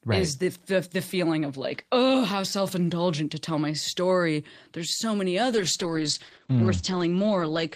right. is the, the, the feeling of like, oh, how self indulgent to tell my story. There's so many other stories mm. worth telling more, like